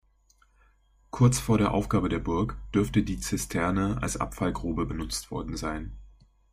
Kurz vor der Aufgabe der Burg dürfte die Zisterne als Abfallgrube benutzt worden sein.